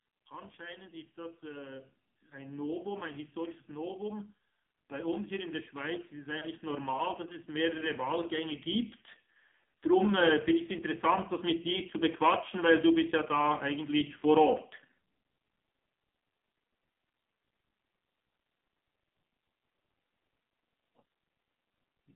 Anscheinend ist das äh, ein Novum, ein historisches Novum. Bei uns hier in der Schweiz ist es eigentlich normal, dass es mehrere Wahlgänge gibt. Drum äh, finde ich es interessant, das mit dir zu bequatschen, weil du bist ja da eigentlich vor Ort.